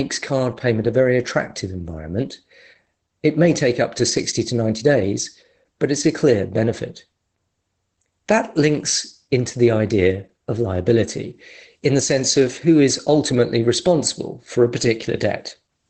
makes card payment a very attractive environment. It may take up to 60 to 90 days, but it's a clear benefit. That links into the idea of liability, in the sense of who is ultimately responsible for a particular debt.